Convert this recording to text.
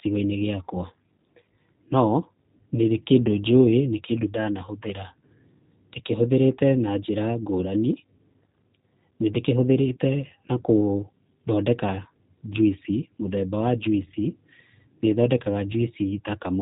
gĩcigo-inĩ gĩakwa no, nĩrĩ kĩndũ njũĩ nĩ kĩndũ ndanahũthĩra. Ndĩkĩhũthĩrĩte na njĩra ngũrani, nĩndĩkĩhũthĩrĩte na gũthondeka njuici mũthemba wa njuici, nĩthondekaga njuici thaka